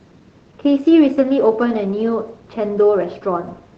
Kacie recently opened a new chendol restaurant